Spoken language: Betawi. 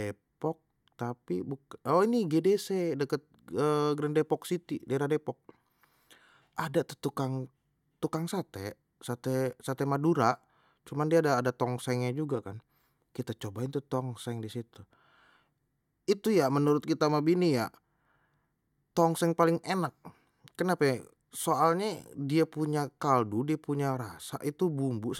depok, tapi bukan oh ini gdc dekat uh grand depok city daerah depok, ada tuh tukang tukang sate sate sate madura cuman dia ada ada tongsengnye juga kan kita cobain tu tongseng disitu itu ya menurut kita mah gini ya tongseng paling enak, kenape soalnye dia punya kaldu dia punya rasa itu bumbu